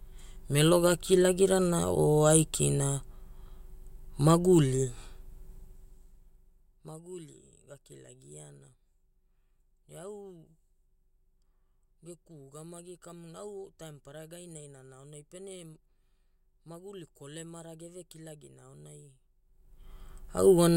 melo ga kilagirana o aikina maguli, maguli ga kilagiana. Au geku ugamagi kamuna au taimu mapararai ga inainana aonai pene maguli kolemara geve kilagina aonai, au wanai